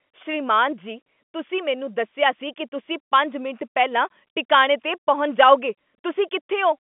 ਸ੍ਰੀਮਾਨ ਜੀ , ਤੁਸੀਂ ਮੈਨੂੰ ਦੱਸਿਆ ਸੀ ਕੀ ਤੁਸੀਂ ਪੰਜ ਮਿੰਟ ਪਹਿਲਾਂ ਟਿਕਾਣੇ 'ਤੇ ਪਹੁੰਚ ਜਾਓਗੇ ਤੁਸੀਂ ਕਿੱਥੇ ਹੋ?